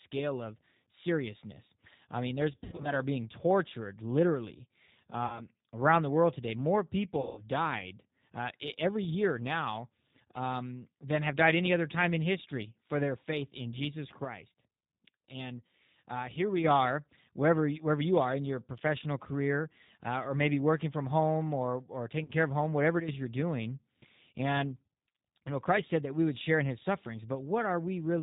scale of seriousness i mean there's people that are being tortured literally um, around the world today, more people died uh, every year now um, than have died any other time in history for their faith in Jesus Christ. And uh, here we are, wherever wherever you are in your professional career, uh, or maybe working from home, or or taking care of home, whatever it is you're doing, and you know Christ said that we would share in His sufferings, but what are we really